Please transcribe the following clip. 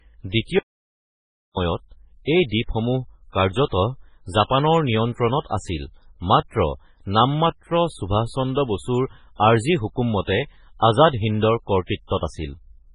দ্বিতীয় সময়ত এই দ্বীপসমূহ কাৰ্যতঃ জাপানৰ নিয়ন্ত্ৰণত আছিল, মাত্ৰ নামমাত্ৰ সুভাষ চন্দ্ৰ বসুৰ আৰ্জী হুকুমতে আজাদ হিন্দৰ কৰ্তৃত্বত আছিল।